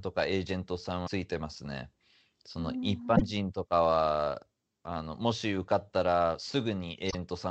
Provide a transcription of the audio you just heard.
とかエージェントさんついてますね。その一般人とかは、あのもし受かったらすぐにエェントさ